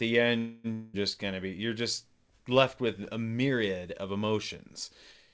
the end, just gonna be you're just left with a myriad of emotions.